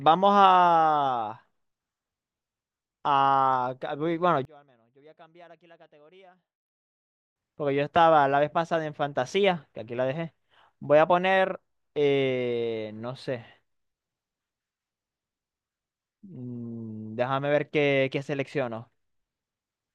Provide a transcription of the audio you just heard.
vamos a... a... ca- uy, Bueno, yo al menos. Yo voy a cambiar aquí la categoría. Porque yo estaba la vez pasada en fantasía, que aquí la dejé. Voy a poner, eh, no sé. mm, déjame ver qué, qué selecciono.